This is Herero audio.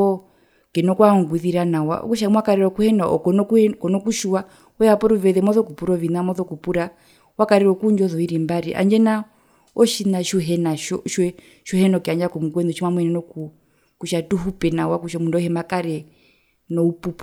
poo kena kuvanga okukuzira nawa okutja mwakarira okuheno kono kutjiwa weya poruveze moso kupura ovina mbimosokupura wakarira okuundja ozoiri mbari handje nao otjina tjiuhenatjo tju tju tjiuhena kuyandja komukwenu tjimamuyene ku kutja tuhupe nawa kutja omundu auhe makare noupupu